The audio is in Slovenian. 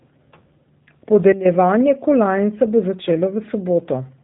Podeljevanje kolajn se bo začelo v soboto.